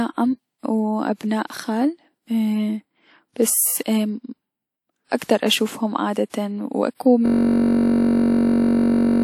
عم و ابناء خال بس اكدر اشوفهم عادتا و اكو